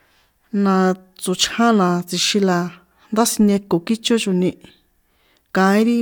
naa tsochján na tsjixin la ndá sinieko kícho choni, kaín ri